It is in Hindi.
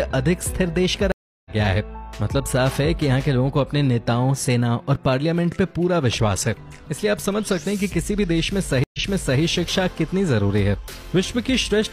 अधिक स्थिर देश करार गया है मतलब साफ है कि यहाँ के लोगों को अपने नेताओं सेना और पार्लियामेंट पे पूरा विश्वास है इसलिए आप समझ सकते हैं कि किसी भी देश में सही शिक्षा कितनी जरूरी है विश्व की श्रेष्ठ